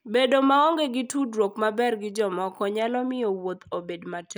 Bedo maonge gi tudruok maber gi jomoko nyalo miyo wuoth obed matek.